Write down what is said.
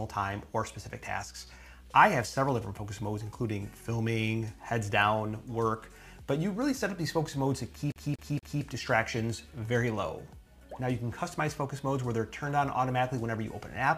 time, or specific tasks. I have several different focus modes, including filming, heads down, work, but you really set up these focus modes to keep distractions very low. Now you can customize focus modes where they're turned on automatically whenever you open an app.